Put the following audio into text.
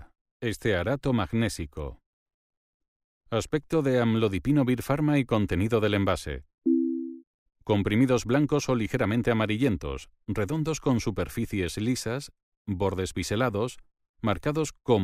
estearato magnésico. Aspecto de amlodipino Birfarma y contenido del envase comprimidos blancos o ligeramente amarillentos, redondos con superficies lisas, bordes biselados, marcados con